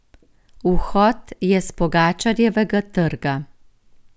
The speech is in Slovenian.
Vhod je s Pogačarjevega trga.